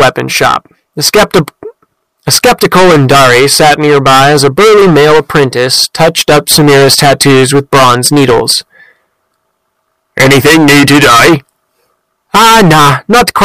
weapons shop. A, skepti- a skeptical Indari sat nearby as a burly male apprentice touched up Samira's tattoos with bronze needles. Anything new today? Ah, nah, not